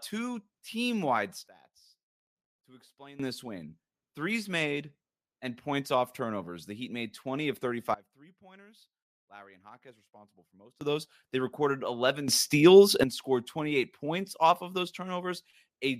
two team wide stats to explain this win threes made and points off turnovers. The Heat made 20 of 35 three pointers. Lowry and Jaquez responsible for most of those. They recorded 11 steals and scored 28 points off of those turnovers. A